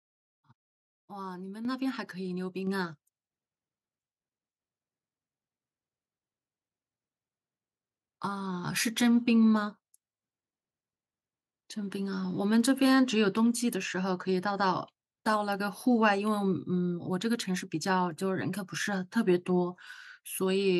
哇，你们那边还可以溜冰啊？啊，是真冰吗？征兵啊，我们这边只有冬季的时候可以到到到那个户外，因为嗯，我这个城市比较就人口不是特别多，所以